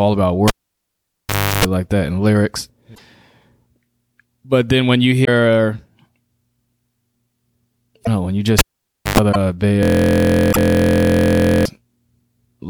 all about like that and lyrics. But then when you hear, know, when you just other uh, Bay